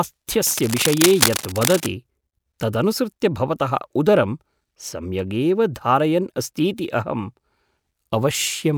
स्वास्थ्यस्य विषये यत् वदति तदनुसृत्य भवतः उदरं सम्यगेव धारयन् अस्तीति अहम् अवश्यं